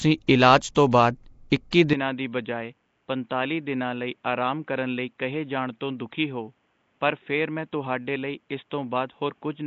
ਇਲਾਜ ਤੋਂ ਬਾਅਦ ਇੱਕੀ ਦਿਨਾਂ ਦੀ ਬਜਾਏ ਪੰਤਾਲ਼ੀ ਦਿਨਾਂ ਲਈ ਆਰਾਮ ਕਰਨ ਲਈ ਕਹੇ ਜਾਣ ਤੋਂ ਦੁੱਖੀ ਹੋ, ਪਰ ਫਿਰ ਮੈਂ ਤੁਹਾਡੇ ਲਈ ਇਸ ਤੋਂ ਬਾਅਦ ਹੋਰ ਕੁੱਝ